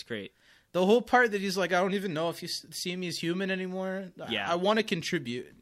great. The whole part that he's like, I don't even know if you see me as human anymore. Yeah, I, I want to contribute.